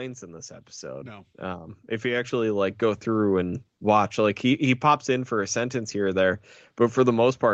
in this episode. No. Um, if you actually like go through and watch, like he he pops in for a sentence here or there, but for the most part,